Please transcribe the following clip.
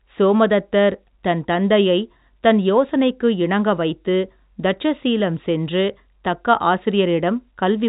சோமதத்தர், தன் தந்தையை, தன் யோசனைக்கு இணங்க வைத்து, தட்சசீலம் சென்று, தக்க ஆசிரியரிடம், கல்வி